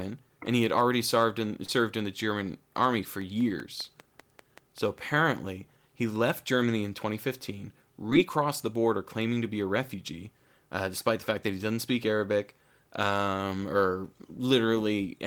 and he had already served in, served in the german army for years so apparently he left germany in 2015 recrossed the border claiming to be a refugee, uh, despite the fact that he doesn't speak Arabic um, or literally